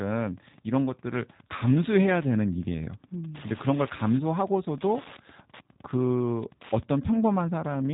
이런 것들을 감수해야 되는 일이에요. 음. 근데 그런 걸 감수하고서도 그 어떤 평범한 사람이